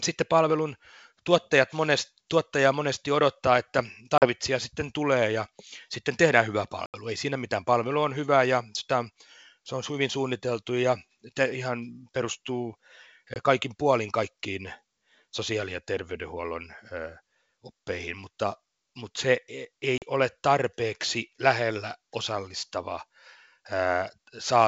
sitten palvelun tuottajat monesti, tuottaja monesti odottaa, että tarvitsija sitten tulee ja sitten tehdään hyvä palvelu. Ei siinä mitään. Palvelu on hyvä ja sitä, se on hyvin suunniteltu ja ihan perustuu eh, kaikin puolin kaikkiin sosiaali- ja terveydenhuollon eh, oppeihin, mutta, mutta se e, ei ole tarpeeksi lähellä osallistava